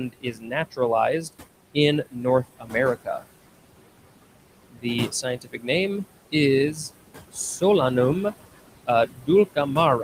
is naturalized in North America. The scientific name is Solanum uh, dulcamara.